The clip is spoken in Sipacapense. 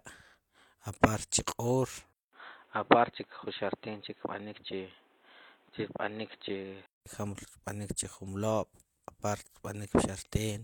aparte chiq'oor, aparte cheik ju xarten churb'anikk che, churb'anikk che diga mole chirb'anik ju mlob', aparte rb'anik pxarten